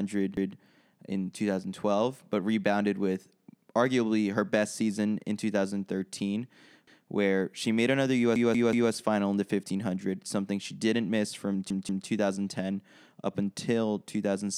in 2012, but rebounded with arguably her best season in 2013 where she made another U.S. final in the 1500, something she didn't miss from 2010 up until